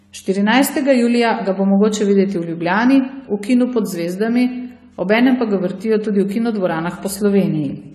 Štirinajstega julija ga bo mogoče videti v Ljubljani, v Kinu pod zvezdami, obenem pa ga vrtijo tudi v kinodvoranah po Sloveniji.